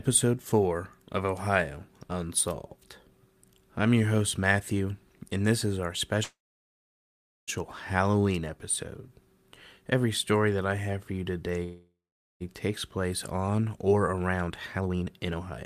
episode 4 of Ohio Unsolved. I'm your host, Matthew, and this is our special Halloween episode. Every story that I have for you today takes place on or around Halloween in Ohio.